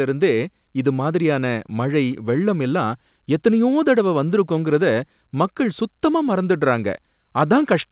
இருந்தே இது மாதிரியான மழை வெள்ளம் எல்லாம் எத்தனையோ தடவ வந்துருக்கும்கிறத மக்கள் சுத்தமா மறந்துட்டாங்க, அதான்